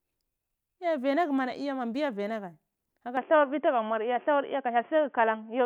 ya vialagu iya mana ma mbi ya vi kaga allawar vui tuga mura yay aɗlawar yo ka hyel malaeageh klulan